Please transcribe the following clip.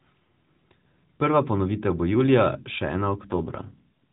Prva ponovitev bo julija, še ena oktobra.